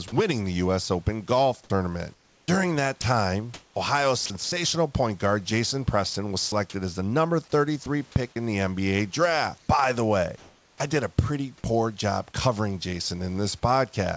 winning the U.S. Open golf tournament. During that time, Ohio's sensational point guard Jason Preston was selected as the number 33 pick in the NBA draft. By the way, I did a pretty poor job covering Jason in this podcast.